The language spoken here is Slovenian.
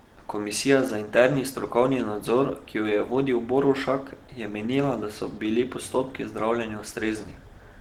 Komisija za interni strokovni nadzor, ki jo je vodil Borovšak, je menila, da so bili postopki zdravljenja ustrezni.